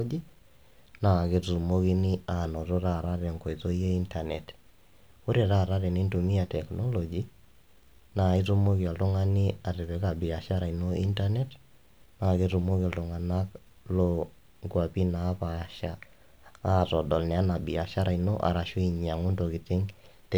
naa ketumokini anoto taaat tenkoitoi einternet . Ore taata tenintumia technology naa itumoki oltungani atipika biashara ino einternet paa ketumoki iltunganak loonkwapi naapasha atodol naa ena biashara ino arashu ainyiangu ntokitin te